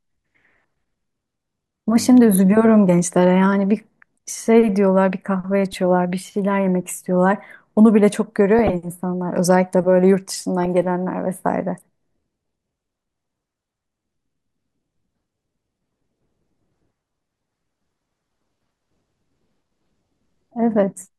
Ama şimdi üzülüyorum gençlere yani bir şey diyorlar, bir kahve içiyorlar, bir şeyler yemek istiyorlar. Onu bile çok görüyor ya insanlar. Özellikle böyle yurt dışından gelenler vesaire. Evet,